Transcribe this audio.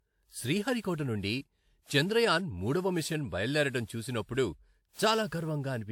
శ్రీహరికోట నుండి చంద్రయాన్ మూడవ మిషన్ బయలుదేరడం చూసినప్పుడు చాలా గర్వంగా